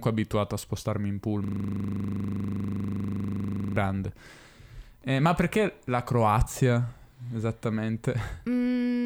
abituato a spostarmi in pullman, grande. Eh, ma perché la Croazia esattamente? Mm,